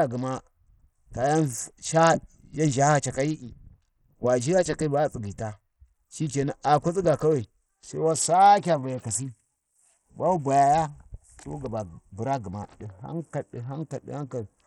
gma ta yan ca, yan Vya haccakayi’i, wa ci haccikhi waa tsighitan shikenan, aku tsiga kawai Sai wa sakya bayakasi, ba wu bayayi Sai waba bura gma di hankal ɗi hankal ɗi hankal